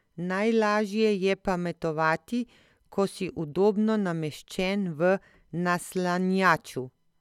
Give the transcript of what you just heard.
najlažje je pametovati, ko si udobno nameščen v naslanjaču.